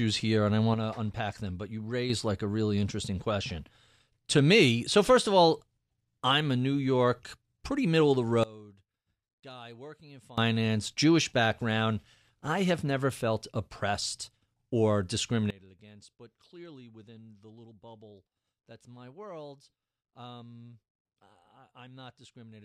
here, and I want to unpack them. But you raised like a really interesting question to me. So first of all, I'm a New York, pretty middle of the road guy working in finance, Jewish background. I have never felt oppressed or discriminated against, but clearly within the little bubble that's my world, um, I, I'm not discriminated